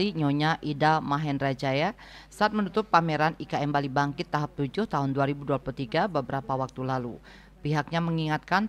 Nyonya Ida Mahendra Jaya saat menutup pameran IKM Bali Bangkit tahap 7 tahun 2023 beberapa waktu lalu. Pihaknya mengingatkan